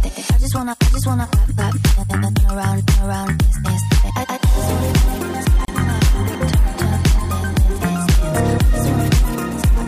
I just wanna, I just wanna pop, pop, turn around, turn around, dance, dance. I, I just wanna.